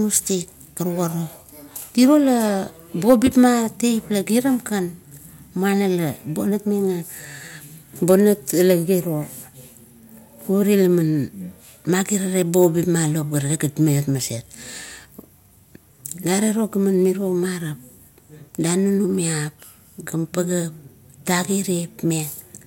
usik karuk ara. Tiro la bugapip ma teip la kiram kan, muana la bonatmeng, obonat ula giro. Ure laman magirarang bugapip ma lop ga rale gat iot maset. Arero ga miro marap danunumiap gam pagea man ties, meng, non pagea